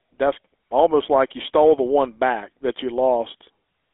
That's almost like you stole the one back that you lost